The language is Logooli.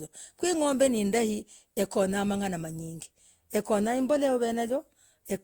i ngo'ombe ni ndaii hikonya mang'ana manyingi hekonya imborera uvenayo